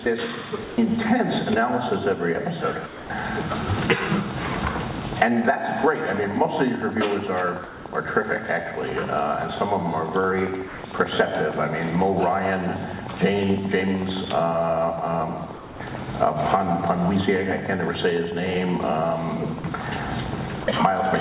this intense analysis every episode, and that's great. I mean, most of these reviewers are are terrific, actually, uh, and some of them are very perceptive. I mean, Mo Ryan, Jane, James uh, um, uh, I can't ever say his name, um, Myles McNutt,